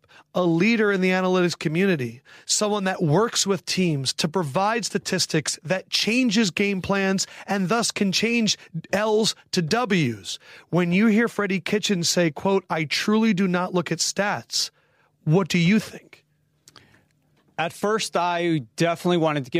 a leader in the analytics community, someone that works with teams to provide statistics that changes game plans and thus can change L's to W's. When you hear Freddie Kitchens say, quote, I truly do not look at stats. What do you think? At first, I definitely wanted to give